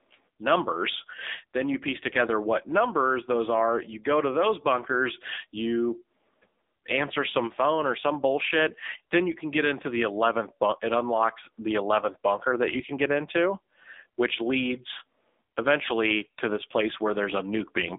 numbers. Then you piece together what numbers those are. You go to those bunkers, you answer some phone or some bullshit. Then you can get into the 11th It unlocks the 11th bunker that you can get into, which leads eventually to this place where there's a nuke being